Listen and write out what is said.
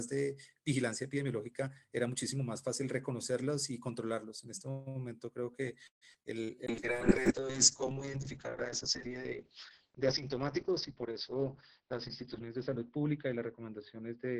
de vigilancia epidemiológica era muchísimo más fácil reconocerlos y controlarlos. En este momento creo que el, gran reto es cómo identificar a esa serie de, asintomáticos y por eso las instituciones de salud pública y las recomendaciones de